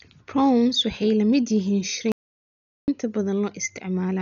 Prawns waxay la mid yihiin shrimp inta badan loo isticmaalaa